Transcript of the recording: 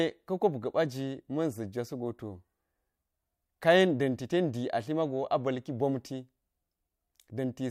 ka̱ kop ga̱ba̱ ga̱ ma̱n zit jwe sogo to kayen da̱nti ten di atli mago a ɓa̱l ki bomti da̱nti